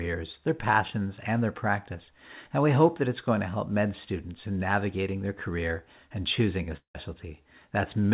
careers, their passions, and their practice. And we hope that it's going to help med students in navigating their career and choosing a specialty. That's